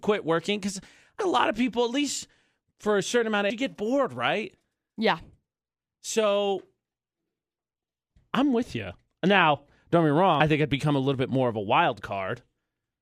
quit working because I a lot of people, at least for a certain amount of you get bored, right? Yeah. So I'm with you. Now, don't me wrong. I think I'd become a little bit more of a wild card.